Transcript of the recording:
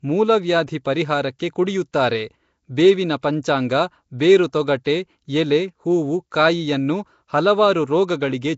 ಮೂಲವ್ಯಾದಿ ಪರಿಹಾರಕ್ಕೆ ಕುಡಿಯುತ್ತಾರೆ ಬೇವಿನ ಪಂಚಾಂಗ ಬೇರು ತೊಗಟೆ ಎಲೆ ಹೂವು ಕಾಯಿಯನ್ನು ಹಲವಾರು ರೊಗಗಳಿಗೆ